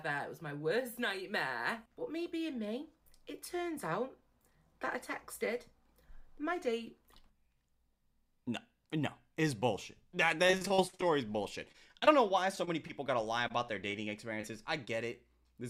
ever. It was my worst nightmare. But me being me, it turns out that I texted my date. No, no, is bullshit. That, that this whole story is bullshit. I don't know why so many people gotta lie about their dating experiences. I get it this